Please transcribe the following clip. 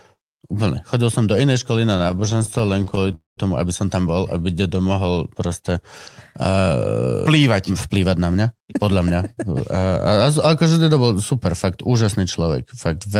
Úplne. Chodil som do inej školy na náboženstvo len kvôli tomu, aby som tam bol, aby dedo mohol proste uh, vplývať. vplývať na mňa. Podľa mňa. A, a, a akože to bol super, fakt úžasný človek, fakt